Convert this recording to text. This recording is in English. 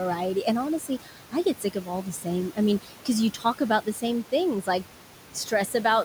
variety. And honestly, I get sick of all the same. I mean, because you talk about the same things like, stress about